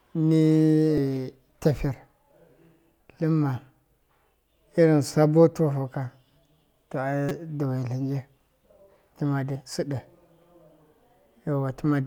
nee tafir tlɨnma irin sabo tɨfakɨka, to ai dawetla nji, dɨma dɨ sɨɗɨ yauwa tɨma